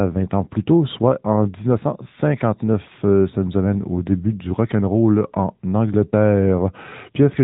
à 20 ans plus tôt, soit en 1959. Euh, ça nous amène au début du rock and roll en Angleterre. Pièce que